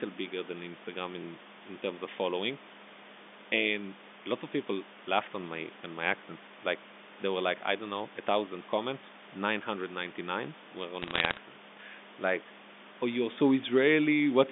bigger than Instagram in in terms of following, and lots of people laughed on my on my accent. Like they were like I don't know a thousand comments, nine hundred ninety nine were on my accent. Like oh you're so israeli what